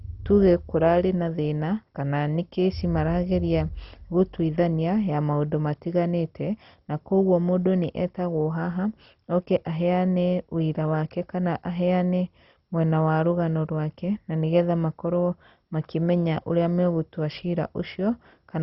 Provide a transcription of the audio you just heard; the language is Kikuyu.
tuge kũrarĩ na thĩna kana nĩ case maragereia gũtuithania ya maũndũ matiganĩte. Na koguo mũndũ nĩ etagwo haha oke aheane ũira wake, kana aheane mwena wa rũgano rwake, na nĩgetha makorwo makĩmenya ũrĩa megũtua cira ũcio. Kana